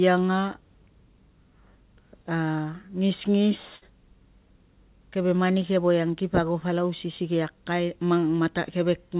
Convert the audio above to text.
ianga, a ngisngis, keve mani ke voiang kip ago palau si sikei a